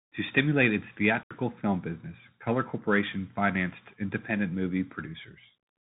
To stimulate its theatrical film business, Color Corporation financed independent movie producers.